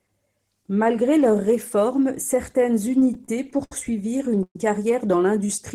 Malgré leur réforme certaines unités poursuivirent une carrière dans l'industrie